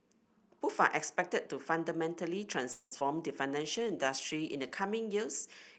both are expected to fundamentally transform the financial industry in the coming years